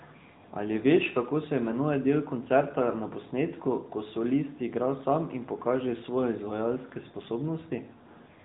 Ali veš, kako se imenuje del koncerta na posnetku, ko solist igra sam in pokaže svoje izvajalske sposobnosti?